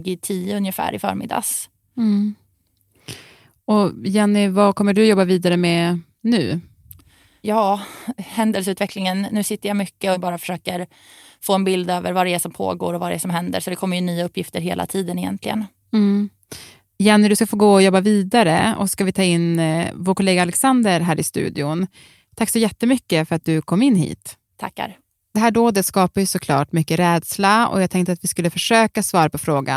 2010 ungefär i förmiddags. Mm. Och Jenny, vad kommer du jobba vidare med nu? Ja, händelseutvecklingen. Nu sitter jag mycket och bara försöker få en bild över vad det är som pågår och vad det är som händer. Så det kommer ju nya uppgifter hela tiden egentligen. Mm. Jenny, du ska få gå och jobba vidare och ska vi ta in eh, vår kollega Alexander här i studion. Tack så jättemycket för att du kom in hit. Tackar. Det här dådet skapar ju såklart mycket rädsla och jag tänkte att vi skulle försöka svara på frågan